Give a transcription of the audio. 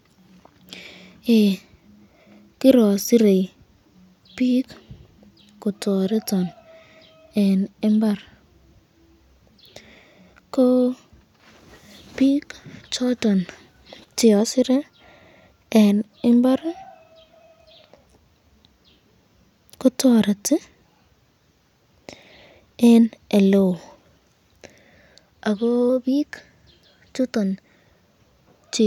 eeeh kirasire bik kotoretanbeng imbar, ko bik choton cheasire eng imbar kotoreti eng eleo Ako bik choton